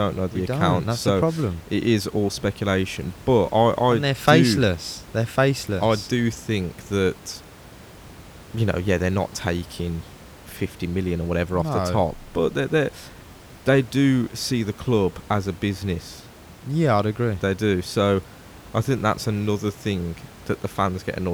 don't know the we account. That's so the problem. It is all speculation. But I, I and they're do, faceless. They're faceless. I do think that, you know, yeah, they're not taking fifty million or whatever off no. the top, but they they they do see the club as a business. Yeah, I'd agree. They do. So I think that's another thing that the fans get annoyed